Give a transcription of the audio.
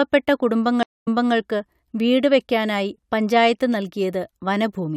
പാവപ്പെട്ട കുടുംബങ്ങൾക്ക് വീട് വെക്കാനായി പഞ്ചായത്ത് നൽകിയത് വനഭൂമി